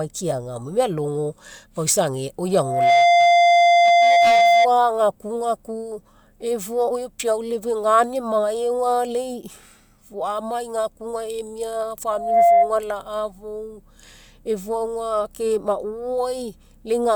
keaga mo lai alogo pau isa oi ago lao puo. Ga puo lai afua agakugaku efua oi opiaulai efua egani amagai aga lai foama igakuga emia famili fofouga alaafou efua aga maoai lai